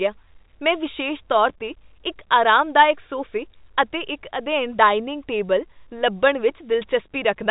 ਮੈਂ ਵਿਸ਼ੇਸ਼ ਤੌਰ 'ਤੇ ਇੱਕ ਅਰਾਮਦਾਇਕ ਸੋਫੇ ਅਤੇ ਇੱਕ ਅਧਿਐਨ ਡਾਇਨਿੰਗ ਟੇਬਲ ਲੱਭਣ ਵਿੱਚ ਦਿਲਚਸਪੀ ਰੱਖਦਾ